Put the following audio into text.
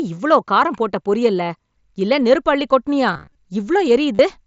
இவ்ளோ காரம் போட்ட பொரியல்ல? இல்ல நெருப்பு அள்ளி கொட்டுனியா இவ்ளோ எரியுது?